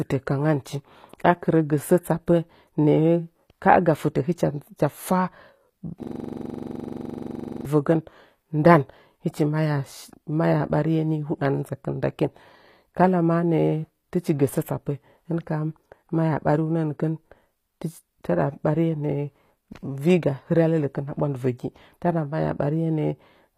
fɨtə kanganchi akɨrə gə akɨrə gə sə tsapə nə’ə ka’aga fɨtə hɨcha fa ɓwandivəgən ndan hɨchi maya “shi – manya ɓariye ni hudanə nza – kin ndakin kala ma nə’ə hɨchi gə səə tsapə hɨnkam maya ɓariuməngənkɨn fɨchi – tada ɓariye nə’ə viiga hɨrya ləkin aɓwandɨvəgi, taɗa manya ɓariye nə’ə